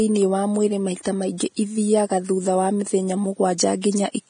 thĩiniĩ wa mwĩrĩ maita maingĩ ithiaga thutha wa mĩthenya mũgwanja nginya